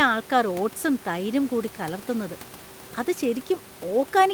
ആൾക്കാർ ഓട്സും , തൈരും കൂടി കലർത്തുന്നത്? അത് ശെരിക്കും ഓക്കാനിക്കാൻ